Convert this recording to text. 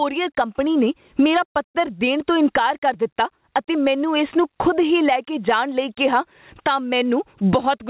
courier company ਨੇ ਮੇਰਾ ਪੱਤਰ ਦੇਣ ਤੋਂ ਇਨਕਾਰ ਕਰ ਦਿੱਤਾ ਅਤੇ ਮੈਨੂੰ ਇਸ ਨੂੰ ਖੁਦ ਹੀ ਲੈ ਕੇ ਜਾਣ ਲਈ ਕਿਹਾ ਤਾਂ ਮੈਨੂੰ ਬਹੁਤ